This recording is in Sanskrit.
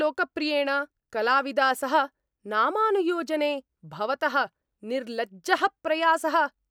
लोकप्रियेण कलाविदा सह नामानुयोजने भवतः निर्लज्जः प्रयासः